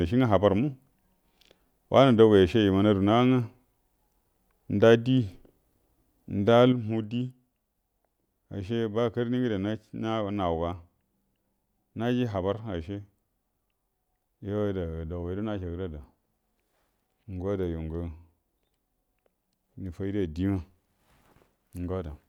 ngwə habar mu, wanəngə dugwai ace yəman aruə nagangwə nda die, nda muh die, ndamuh die, ace yuo ba kurni ngədə nayel naw, naji habau ace yuo ada ga dogwai guəro nashigə ada go ada yuəngə fayda diema.